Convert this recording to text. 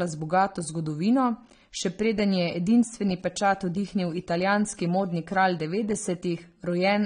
z bogato zgodovino, še preden ji je edinstveni pečat vdihnil italijanski modni kralj devetdesetih, rojen